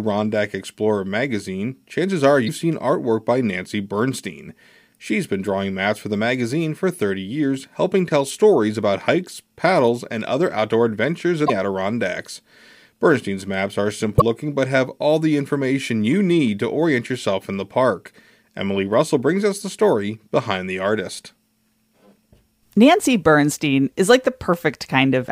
Adirondack Explorer magazine, chances are you've seen artwork by Nancy Bernstein. She's been drawing maps for the magazine for 30 years, helping tell stories about hikes, paddles, and other outdoor adventures in Adirondacks. Bernstein's maps are simple looking but have all the information you need to orient yourself in the park. Emily Russell brings us the story behind the artist. Nancy Bernstein is like the perfect kind of